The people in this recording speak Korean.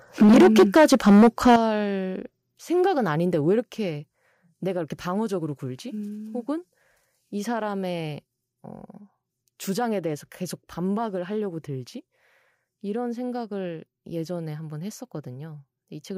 음. 이렇게까지 반목할 생각은 아닌데 왜 이렇게 내가 이렇게 방어적으로 굴지? 음. 혹은 이 사람의 어, 주장에 대해서 계속 반박을 하려고 들지? 이런 생각을 예전에 한번 했었거든요. 이 책을